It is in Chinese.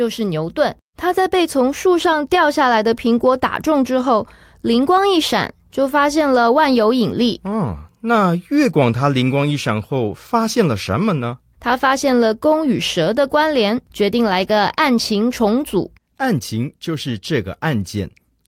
就是牛顿。他在被从树上掉下来的苹果打中之后，灵光一闪，就发现了万有引力。嗯，那月广他灵光一闪后发现了什么呢？他发现了弓与蛇的关联，决定来个案情重组。案情就是这个案件、